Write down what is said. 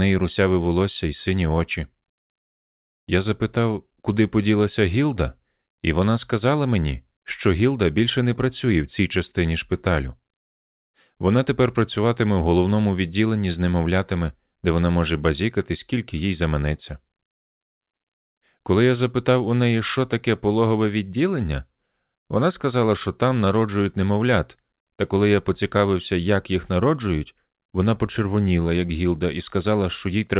неї русяве волосся і сині очі. Я запитав, куди поділася Гілда, і вона сказала мені, що Гілда більше не працює в цій частині шпиталю. Вона тепер працюватиме в головному відділенні з немовлятами, де вона може базікати, скільки їй заманеться. Коли я запитав у неї, що таке пологове відділення, вона сказала, що там народжують немовлят, та коли я поцікавився, як їх народжують, вона почервоніла, як гілда, і сказала, що їй треба